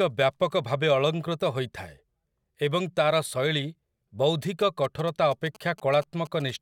ବ୍ୟାପକ ଭାବେ ଅଳଙ୍କୃତ ହୋଇଥାଏ, ଏବଂ ତା'ର ଶୈଳୀ ବୌଦ୍ଧିକ କଠୋରତା ଅପେକ୍ଷା କଳାତ୍ମକ ନିଷ୍ଠା